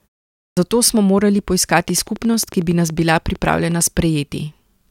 Zato smo morali poiskati skupnost, ki bi nas bila pripravljena sprejeti.